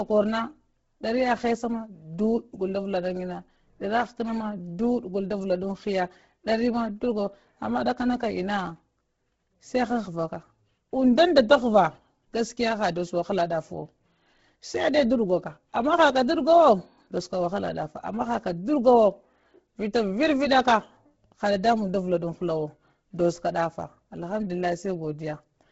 skakor na dariyaha hessa ma duɗ gulo da vəlat tina dariya ha hakəna ma duɗ gul da əla ɗa hiya dariya madudgəl ama ɗakana kəm inna sai hahəvaka undaɗa daghavəh gaskiya ha dossa ta wahala ɗaffawo sai dai deɗgwa ka ama hakka t'daɗgwu dosska wahala da slama hakka daguwa vita viɗuiɗa ka ha dadanmbəeŋ da vəlaɗa hull awo doz ka tadaffa alhamdullillah sai godiya